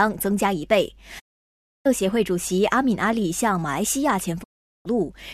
将增加一倍。症协会主席阿敏阿里向马来西亚前锋露，